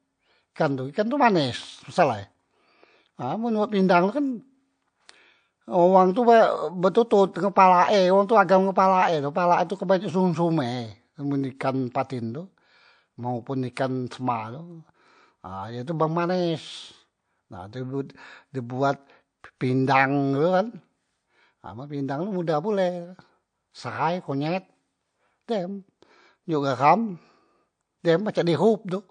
ikan tu, ikan tu manes masalah e ha man buat pindang tu kan uwang tu bae betotot ngen palak e, wong tu agam ngen palak e, palak e tu banyak sumsum e men ikan paten tu maupun ikan sema tu ha ye tu bang manes, nah tu di buat pindang tu kan, man pindang tu mudah pule sehai, konyet, dem njok gaham dem pacak di hop tu